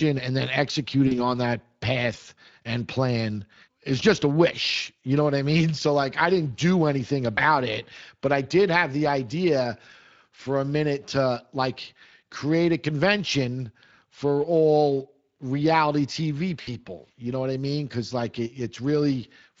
and then executing on that path and plan is just a wish. You know what I mean? So, like, I didn't do anything about it, but I did have the idea for a minute to like create a convention for all reality TV people. You know what I mean? Because, like, it, it's really,